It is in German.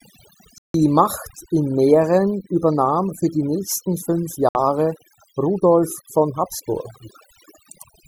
Die Macht in Mähren übernahm für die nächsten fünf Jahre Rudolf von Habsburg.